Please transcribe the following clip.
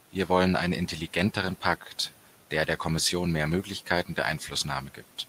Wir wollten einen intelligenteren Pakt, der der Kommission mehr Möglichkeiten der Einflussnahme gibt.